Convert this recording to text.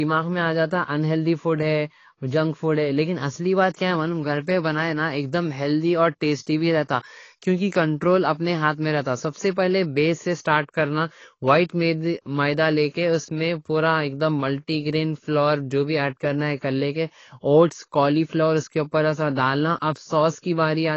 دماغ میں آ جاتا ہے، ان ہیلدی فوڈ ہے، جنک فوڈ ہے۔ لیکن اصلی بات کیا ہے، گھر پہ بنایا نا، اکدم ہیلدی اور ٹیسٹی بھی رہتا ہے۔ کیونکہ کنٹرول اپنے ہاتھ میں رہتا ہے۔ سب سے پہلے بیس سے سٹارٹ کرنا، وائٹ میدہ لے کے اس میں پورا اکدم ملٹی گرین فلور، جو بھی ایڈ کرنا ہے کر لے کے۔ اوٹس، کالی فلور اس کے اوپر ایسا ڈالنا، اب سوس کی باری